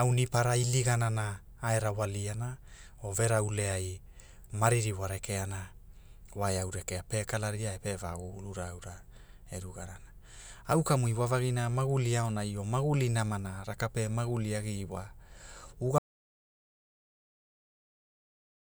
aunipara iliganana, ai e rawaliana o verauleai ma ririwa rekeana, wa e au rekea pe kala ria e pe va gugulura aura, erugarana Au kamu iwagina maguli aonai o maguli namana raka pe maguliagi iwa, ugamagi